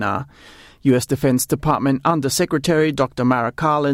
U.S. Defense Department Undersecretary Dr. Mara Karlin